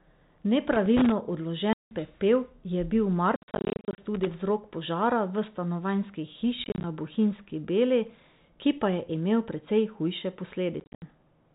Nepravilno odložen pepel je bil marca letos tudi vzrok požara v stanovanjski hiši na Bohinjski Beli, ki pa je imel precej hujše posledice.